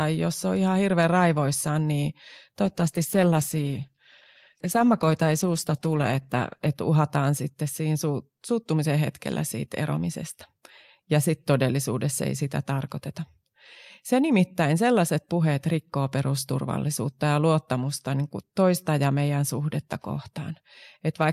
tai jos on ihan hirveän raivoissaan, niin toivottavasti sellaisia sammakoita ei suusta tule, että, että uhataan sitten siinä su, suuttumisen hetkellä siitä eromisesta. Ja sitten todellisuudessa ei sitä tarkoiteta. Se nimittäin sellaiset puheet rikkoo perusturvallisuutta ja luottamusta niin kuin toista ja meidän suhdetta kohtaan. Et vaikka